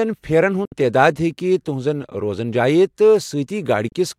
پھیرن ہٕنٛز تعداد ہیٚكہِ تُہٕنٛزِ روزن جایہ تہٕ سۭتۍ گاڑ كِس